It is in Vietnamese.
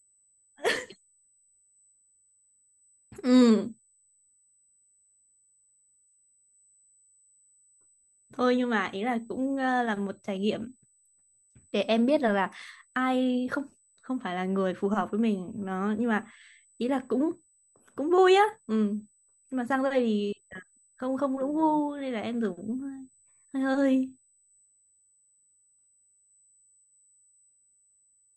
ừ. thôi nhưng mà ý là cũng ờ, là một trải nghiệm để em biết được là ai không không phải là người phù hợp với mình nó nhưng mà ý là cũng cũng vui á ừ. nhưng mà sang đây thì à, không không đúng gu nên là em dùng cũng hơi hơi hơi.